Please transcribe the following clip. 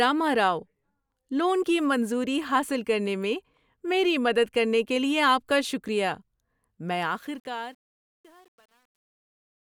Rama Rao, loan کی منظوری حاصل کرنے میں میری مدد کرنے کے لیے آپ کا شکریہ۔ میں آخر کار گھر بنانا شروع کر